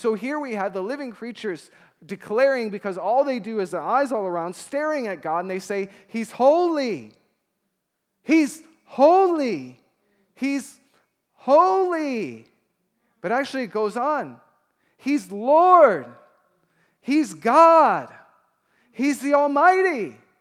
so here we have the living creatures declaring, because all they do is their eyes all around, staring at God, and they say, He's holy. He's holy. He's holy. But actually, it goes on. He's Lord. He's God. He's the Almighty.